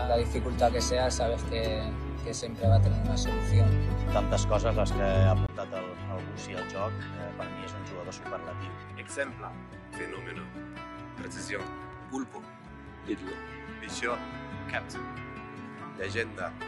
la dificultad que sea, sabes que que sempre va tenir una solució. Tantes coses les que ha apuntat el, el Bussi al joc, eh, per mi és un jugador superlatiu. Exemple. Fenomeno. Precisió. Pulpo. Ídolo. Visió. Captain. Llegenda.